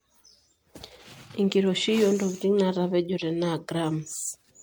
Enkiroishi oo ntokitin naatapejote naa g